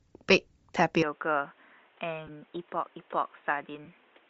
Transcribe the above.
Baked Tapioca and Epok Epok Sardin